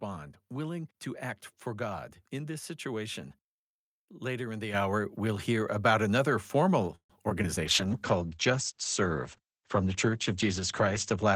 respond, willing to act for God in this situation. Later in the hour, we'll hear about another formal organization called Just Serve from the Church of Jesus Christ of Latter